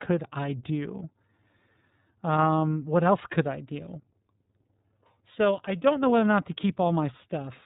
could I do? Um, what else could I do? So I don't know whether or not to keep all my stuff